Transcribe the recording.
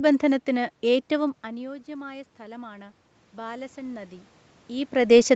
മത്സ്യബന്ധനത്തിന് ഏറ്റവും അനുയോജ്യമായ സ്ഥലമാണ് ബാലസൺ നദി, ഈ പ്രദേശത്ത്